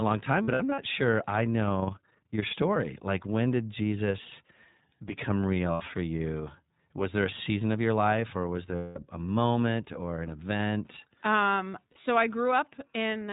a long time, but I'm not sure I know your story. Like, when did Jesus become real for you? Was there a season of your life, or was there a, a moment or an event? Um, so I grew up in